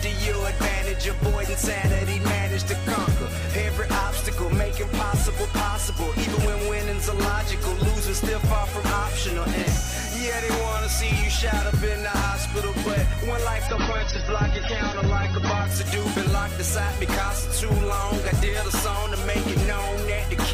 knowledge, avoiding sanity, managed to conquer every obstacle, making possible possible. Even when winning's illogical, losing still far from optional. And yeah, they wanna see you shot up in the hospital, but when life the punches, block your counter like a boxer do. Been locked inside because too long. I did a song to make it known that the